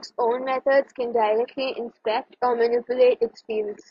own methods can directly inspect or manipulate its fields.